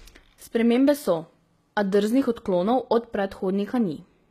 Spremembe so, a drznih odklonov od predhodnika ni.